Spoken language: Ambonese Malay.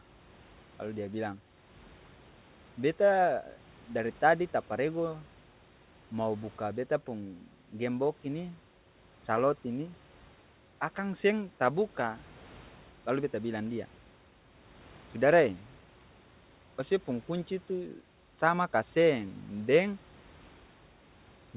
Lalu dia bilang beta dari tadi taparego mau buka beta pung gembok ini, salot ini, akang seng tabuka! Lalu beta bilang dia, sudara e ose pung kunci tu sama ka seng? Deng